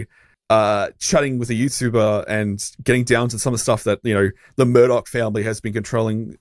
uh, chatting with a YouTuber and getting down to some of the stuff that you know the Murdoch family has been controlling,